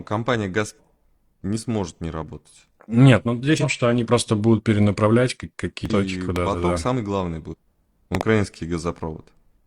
компания «Газпром» не сможет не работать. Нет, ну здесь том, что они просто будут перенаправлять какие-то потоки куда-то. Поток да. самый главный будет. Украинский газопровод.